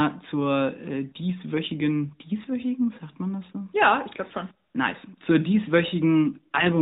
zur äh, dieswöchigen, dieswöchigen, sagt man das so? Ja, ich glaube schon. Nice. Zur dieswöchigen